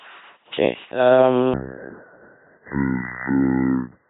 okay uh there's a